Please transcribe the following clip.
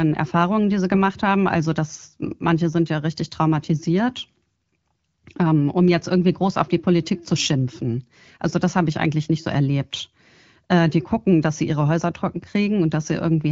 Erfahrungen, die sie gemacht haben. Also dass manche sind ja richtig traumatisiert, ähm, um jetzt irgendwie groß auf die Politik zu schimpfen. Also das habe ich eigentlich nicht so erlebt. Äh, die gucken, dass sie ihre Häuser trocken kriegen und dass sie irgendwie